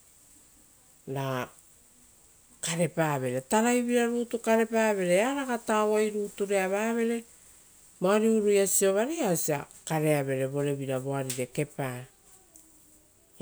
ra karepavere, tarai vira rutu karepare, earaga uvavu avevere voari uruia siovaraia osia kareavere vorevira voarire kepa.